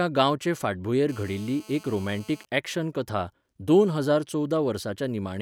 गांवाचे फाटभूंयेर घडिल्ली एक रोमान्टिक ऍक्शन कथा, दोन हजार चोवदा वर्साच्या निमाणे